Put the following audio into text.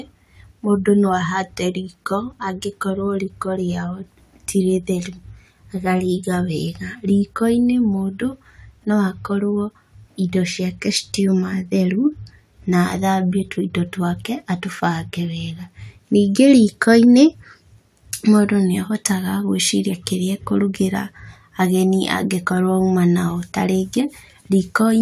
mũndũ no ahate riko, angĩkorwo riko rĩao tirĩtheru, akarĩiga wega. Riko-inĩ mũndũ no akorwo indo ciake citiuma theru, na athambie tũindo twake, atũbange wega, ningĩ riko-inĩ, mũndũ nĩahotaga gwĩciria kĩrĩa akũrugĩra ageni, angĩkorwo auma nao, ta rĩngĩ, riko-inĩ,